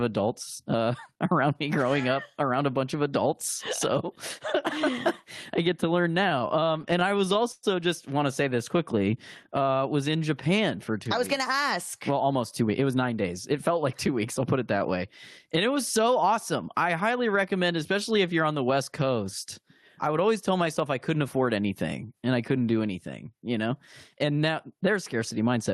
adults uh, around me growing up around a bunch of adults. So I get to learn now. Um, and I was also just want to say this quickly. Uh, was in Japan for two. I was gonna ask. Well, almost two weeks. It was nine days. It felt like two weeks. I'll put it that way. And it was so awesome. I highly recommend, especially if you're on the West Coast. I would always tell myself I couldn't afford anything and I couldn't do anything, you know? And now there's scarcity mindset